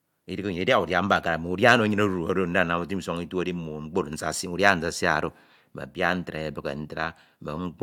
ldihe, nnyin ldiaha udia mbakara, mme udia onode nnyin odudu ndida nnam utim Isọñ Itu edi udia mme udi oro nsa siak do, bia ntra, ebihe ntra edi mkpo